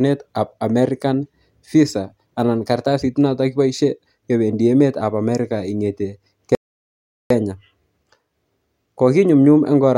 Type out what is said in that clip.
ap American visa anan karatasit notok kiboisie kebendoi emetap America in'gete Kenya. Kokinyumnyum eng